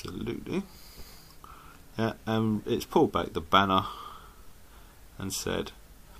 Absolutely. Yeah, and um, it's pulled back the banner and said